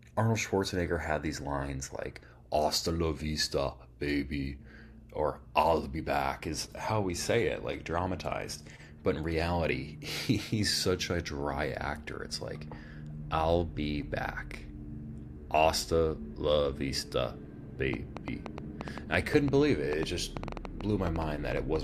Arnold Schwarzenegger had these lines like "Hasta la vista, baby," or "I'll be back" is how we say it, like dramatized. But in reality, he's such a dry actor. It's like "I'll be back, hasta la vista, baby." I couldn't believe it. It just blew my mind that it wasn't